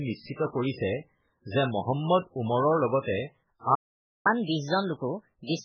নিশ্চিত কৰিছে যে মহম্মদ ওমৰৰ লগতে আন বিশজন লোকো